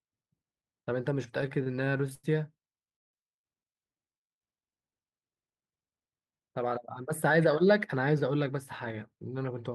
طب انت مش متاكد انها روسيا طبعا أنا بس عايز اقول لك انا عايز اقول لك بس حاجه ان انا كنت